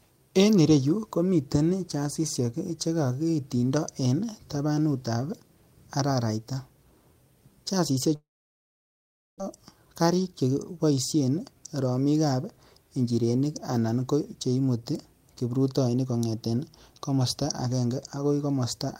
En ireyu komiten jazishek che kogitindo en tabanutab araraita. Jazishekchuto karik che kiboishen romik ab njirenik anan ko che imuti kiprutoinik kong'eten komosta agenge agoi komosta